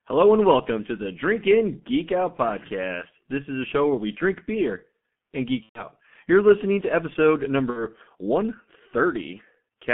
Hello and welcome to the Drink In Geek Out podcast. This is a show where we drink beer and geek out. You're listening to episode number 130,